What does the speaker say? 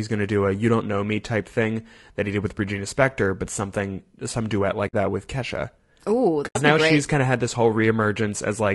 he's gonna do a you don't know me type thing that he did with Regina Spektor, but something some duet like that with Kesha. Oh, because now be she's kind of had this whole reemergence as like